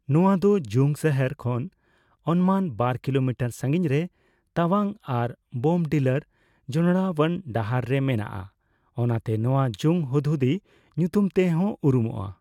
ᱱᱚᱣᱟ ᱫᱚ ᱡᱩᱝ ᱥᱟᱦᱟᱨ ᱠᱷᱚᱱ ᱚᱱᱢᱟᱱ ᱵᱟᱨ ᱠᱤᱞᱳᱢᱤᱴᱟᱨ ᱥᱟᱹᱜᱤᱧᱨᱮ ᱛᱟᱣᱟᱝ ᱟᱨ ᱵᱳᱢᱰᱤᱞᱟᱨ ᱡᱚᱱᱚᱲᱟᱣᱟᱱ ᱰᱟᱦᱟᱨ ᱨᱮ ᱢᱮᱱᱟᱜᱼᱟ, ᱚᱱᱟᱛᱮ ᱱᱚᱣᱟ ᱡᱩᱝ ᱦᱩᱫᱦᱩᱫᱤ ᱧᱩᱛᱩᱢᱛᱮᱦᱚᱸ ᱩᱨᱩᱢᱚᱜᱼᱟ ᱾